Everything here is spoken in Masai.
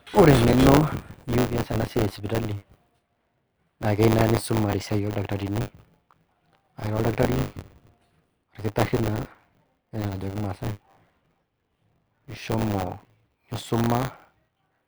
,ore engeno niyieu pee iyas ena siai esipitali, naa keyeu naaji naa isumare esiai oldakitarini ,ira oldakitari orkitari naa enaa enajo kimasai ,ishomo isuma